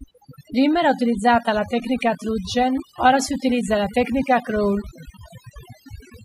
Prima era utilizzata la tecnica trudgen ora si utilizza la tecnica crawl.